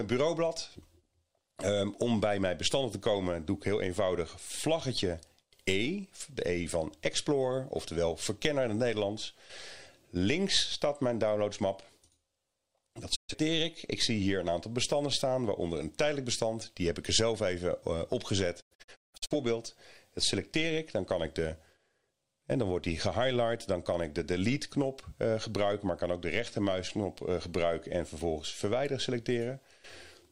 bureaublad. Ehm, om bij mijn bestanden te komen doe ik heel eenvoudig vlaggetje E, de E van Explorer, oftewel verkenner in het Nederlands. Links staat mijn downloadsmap. Dat selecteer ik. Ik zie hier een aantal bestanden staan, waaronder een tijdelijk bestand. Die heb ik er zelf even eh, opgezet als voorbeeld. Dat selecteer ik, dan kan ik de en dan wordt die gehighlight. Dan kan ik de delete knop eh, gebruiken, maar kan ook de rechtermuisknop uh, eh, gebruiken en vervolgens verwijderen selecteren.